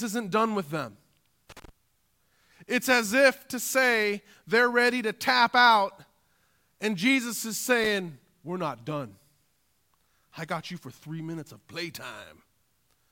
isn't done with them. It's as if to say they're ready to tap out, and Jesus is saying, We're not done. I got you for three minutes of playtime.